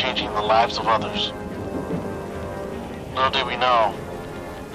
changing the lives of others. Little did we know, it